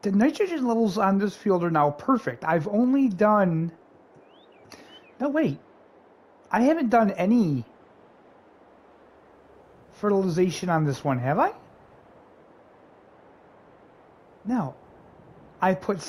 the nitrogen levels on this field are now perfect. I've only done... No, wait. I haven't done any fertilization on this one, have I? No. I put